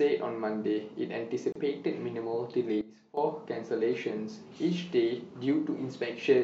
said on Monday IT anticipated minimal delays for cancellations each day due to inspections